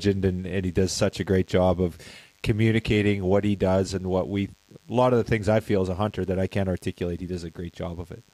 and, and he does such a great job of communicating what he does and what we. A lot of the things I feel as a hunter that I can't articulate, he does a great job of it.